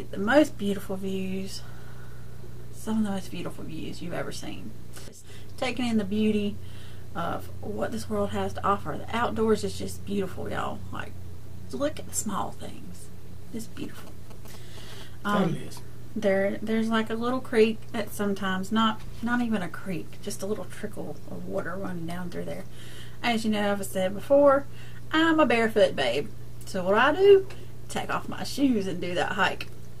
get the most beautiful views, some of the most beautiful views you've ever seen. Just taking in the beauty of what this world has to offer. The outdoors is just beautiful, y'all. Like, look at the small things. It's beautiful. Um, that is there there's like a little creek at sometimes not not even a creek just a little trickle of water running down through there as you know i've said before i'm a barefoot babe so what i do take off my shoes and do that hike